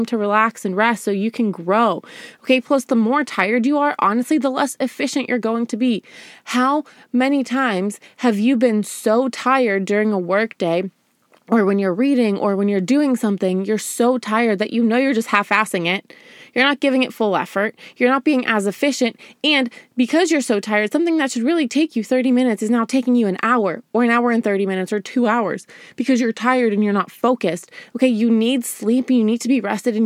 to relax and rest so you can grow. Okay, plus the more tired you are, honestly, the less efficient you're going to be. How many times have you been so tired during a workday? Or when you're reading or when you're doing something, you're so tired that you know you're just half assing it you're not giving it full effort. You're not being as efficient. And because you're so tired, something that should really take you 30 minutes is now taking you an hour or an hour and 30 minutes or two hours because you're tired and you're not focused. Okay, you need sleep, you need to be rested, and